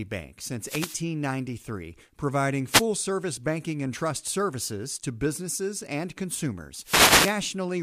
bank since 1893, providing full service banking and trust services to businesses and consumers. Nationally